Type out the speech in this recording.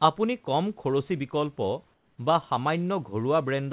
আপুনি কম খৰচী বিকল্প বা সামান্য বা ঘৰুৱা ব্ৰেণ্ডৰ